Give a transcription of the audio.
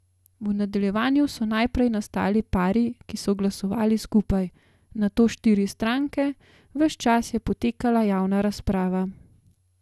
V nadaljevanju so najprej nastali pari, ki so glasovali skupaj, nato štiri stranke, ves čas je potekala javna razprava.